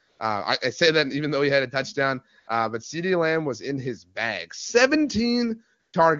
Uh, I, I, say that even though he had a touchdown, uh, but CeeDee Lamb was in his bag. 17 targets.